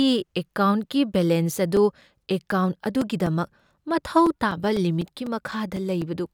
ꯑꯦꯀꯥꯎꯟꯠꯀꯤ ꯕꯦꯂꯦꯟꯁ ꯑꯗꯨ ꯑꯦꯀꯥꯎꯟꯠ ꯑꯗꯨꯒꯤꯗꯃꯛ ꯃꯊꯧ ꯇꯥꯕ ꯂꯤꯃꯤꯠꯀꯤ ꯃꯈꯥꯗ ꯂꯩꯕꯗꯨ